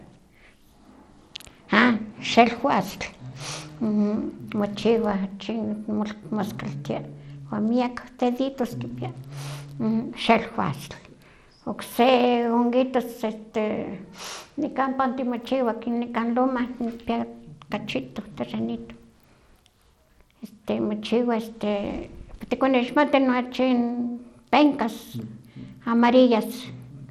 ah, xelwastl, mochiwa achin moskaltia, wan miak deditos kipia, xelwastl, okse honguitos este nikan panti mochiwa nikan loma nikpia kachito terrenito, este mochiwa este tikonixmati nochi penkas amarillas